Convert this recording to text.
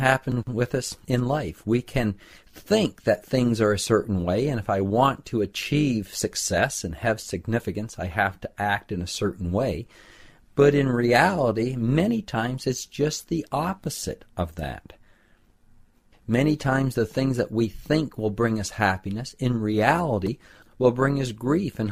happen with us in life. We can think that things are a certain way, and if I want to achieve success and have significance, I have to act in a certain way. But in reality, many times it's just the opposite of that. Many times, the things that we think will bring us happiness, in reality, will bring us grief and